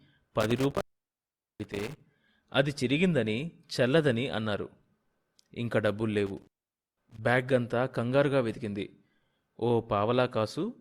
అది చిరిగిందని చల్లదని అన్నారు ఇంకా డబ్బులు లేవు బ్యాగ్ అంతా కంగారుగా వెతికింది ఓ పావలా కాసు